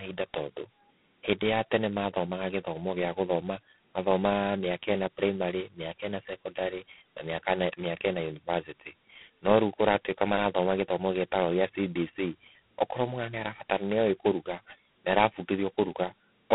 mahinda tondũ, hĩndĩ ya tene mathomaga gĩthomo gĩa gũthoma, magathoma mĩaka ĩna primary, mĩaka ĩna sekondarĩ na mĩaka ĩna yunivasĩtĩ. No rĩu kũratuĩka marathoma gĩthomo gĩtagwo gĩa CBC, okorwo mwana nĩoĩ kũruga, nĩ arabundithio kũruga,